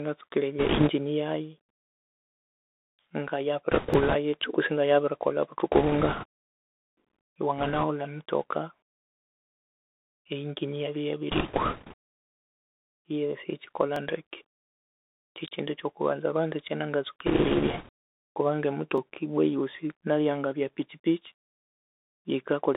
ngatuski lebya engine yayu ngayabirikulha yithi kwisi ngayabirikolha buthuku bungahi. Iwanganaghulha emotoka eyi- engine iyabya iyabirikwa, iyabya isiyikyikolha ndeke kyekyindu ekyokubanzabanza ekyanangatsuka erilebya kubanga emutoka ibwa eyosi naliyangabya pikyipikyi yikakolesaya